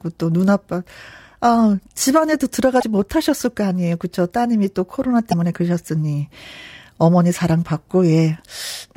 또 눈아빠 아, 집안에도 들어가지 못하셨을 거 아니에요. 그쵸? 따님이 또 코로나 때문에 그러셨으니. 어머니 사랑받고, 예,